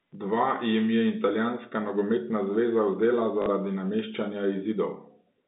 Dva jim je Italijanska nogometna zveza vzela zaradi nameščanja izidov.